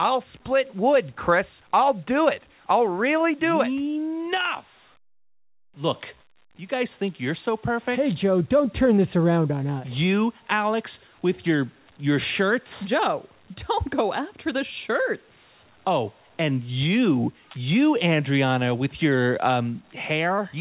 I'll split wood, Chris. I'll do it. I'll really do it. Enough. Look, you guys think you're so perfect? Hey, Joe, don't turn this around on us. You, Alex, with your your shirts? Joe, don't go after the shirts. Oh, and you, you, Andriana, with your um, hair.